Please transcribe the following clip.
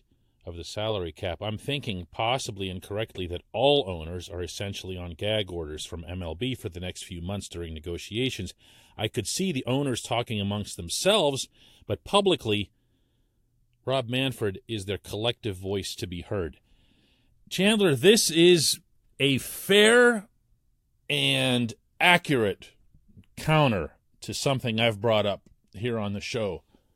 of the salary cap, I'm thinking possibly incorrectly that all owners are essentially on gag orders from MLB for the next few months during negotiations. I could see the owners talking amongst themselves, but publicly, Rob Manfred is their collective voice to be heard. Chandler, this is a fair and accurate counter to something I've brought up here on the show